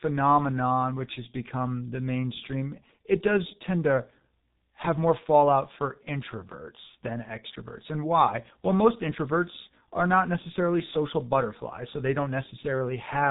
phenomenon, which has become the mainstream, it does tend to have more fallout for introverts than extroverts. And why? Well, most introverts are not necessarily social butterflies, so they don't necessarily have